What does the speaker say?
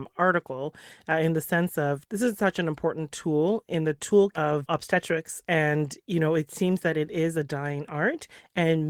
article uh, in the sense of this is such an important tool in the toolkit of obstetrics obstetrics and you know it seems that it is a dying art and